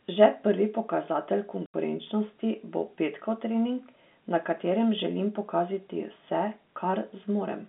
Že prvi pokazatelj konkurenčnosti bo petkov trening, na katerem želim pokazati vse, kar zmorem.